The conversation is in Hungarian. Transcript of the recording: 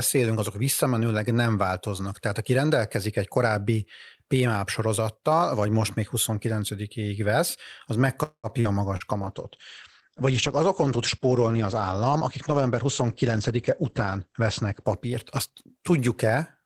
beszélünk, azok visszamenőleg nem változnak. Tehát aki rendelkezik egy korábbi PMAP sorozattal, vagy most még 29-ig vesz, az megkapja a magas kamatot vagyis csak azokon tud spórolni az állam, akik november 29-e után vesznek papírt. Azt tudjuk-e,